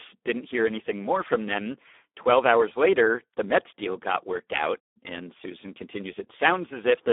didn't hear anything more from them. 12 hours later, the Mets deal got worked out, and Susan continues It sounds as if there